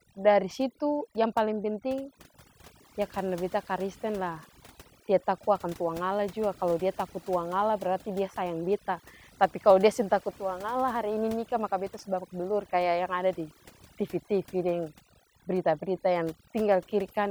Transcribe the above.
dari situ yang paleng penting ya karna beta karesten lah dia taku akang tuangala jua kalu dia taku tuangalla berarti dia sayang beta, tapi kalu dia seng taku tuangalla hari ini nika maka beta su babak belur kaya ada di tv tv deng berita-berita yang tinggal kiri-kanan